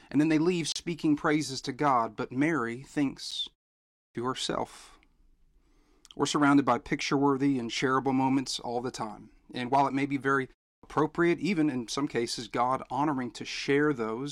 and then they leave speaking praises to God, but Mary thinks to herself. We're surrounded by picture worthy and shareable moments all the time. And while it may be very appropriate, even in some cases, God honoring to share those